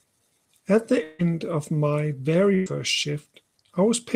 At the end of my very first shift, I was paid